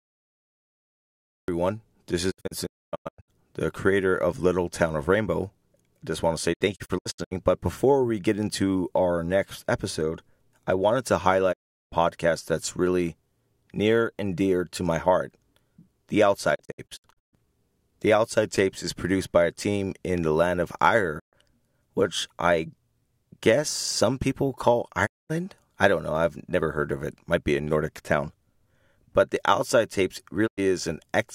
everyone. This is Vincent John, the creator of Little Town of Rainbow. Just want to say thank you for listening. But before we get into our next episode, I wanted to highlight podcast that's really near and dear to my heart The Outside Tapes. The Outside Tapes is produced by a team in the land of Ire, which I guess some people call Ireland. I don't know. I've never heard of it. Might be a Nordic town. But The Outside Tapes really is an